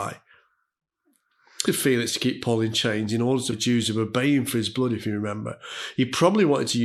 Felix to keep Paul in chains in order to Jews who were baying for his blood, if you remember. He probably wanted to